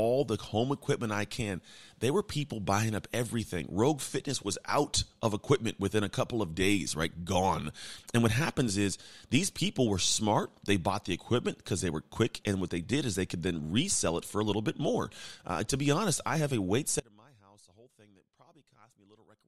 all the home equipment I can. There were people buying up everything. Rogue Fitness was out of equipment within a couple of days, right? Gone. And what happens is these people were smart. They bought the equipment because they were quick. And what they did is they could then resell it for a little bit more. Uh, to be honest, I have a weight set